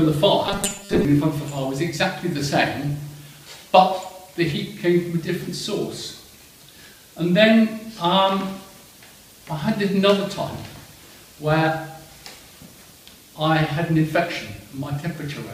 the fire, sitting in front of the fire, was exactly the same, but the heat came from a different source. And then um, I had it another time where I had an infection and my temperature